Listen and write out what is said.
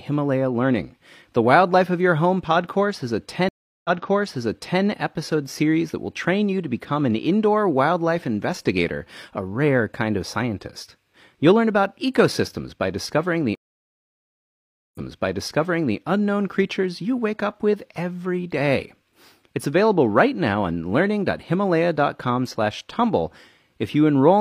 Himalaya Learning. The Wildlife of Your Home pod course is a 10 episode series that will train you to become an indoor wildlife investigator, a rare kind of scientist. You'll learn about ecosystems by discovering the unknown creatures you wake up with every day. It's available right now on learning.himalaya.com/tumble if you enroll